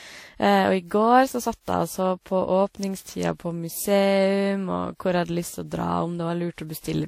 Og i går så satt jeg og så på åpningstider på museum, og hvor jeg hadde lyst å dra, og om det var lurt å bestille